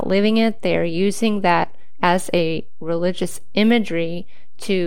living it, they are using that as a religious imagery to